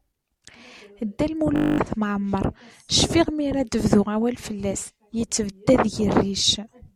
Dda Lmud At Mɛemmeṛ, cfiɣ mi ara d-bdu awal fell-as, yettebdad deg-i rric.